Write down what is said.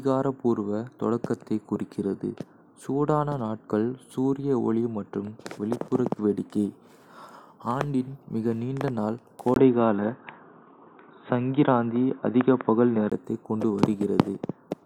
அதிகாரப்பூர்வ தொடக்கத்தைக் குறிக்கிறது, சூடான நாட்கள், சூரிய ஒளி மற்றும் வெளிப்புற வேடிக்கை. ஆண்டின் மிக நீண்ட நாள் - கோடைகால சங்கிராந்தி அதிக பகல் நேரத்தைக் கொண்டுவருகிறது,